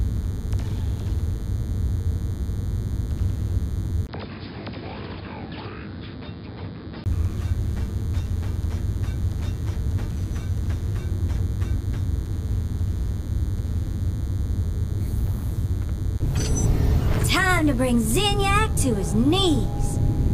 time to bring Zinyak to his knees.